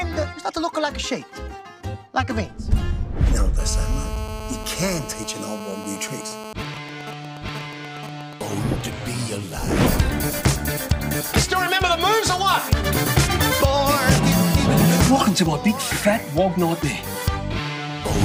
and uh, you start to look like a sheep. Like a beans. You know what they say, You can teach an old boy new tricks. Born to be alive. You still remember the moves or what? Born. Welcome to my big fat wog nightmare.